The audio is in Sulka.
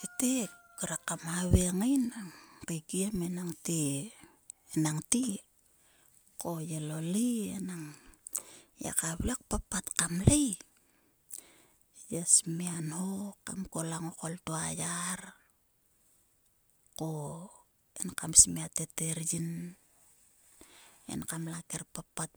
Tete kre kam havaing yin enangte engangte ko ula lei e ngiaka vle kpapat kam lei ngiasmia nho kam kol a ngokol yo a yar ko enkam smia teter yin en kam la kerpapat